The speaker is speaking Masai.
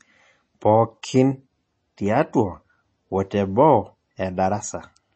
Pookin, tiatua o teboo edarasa.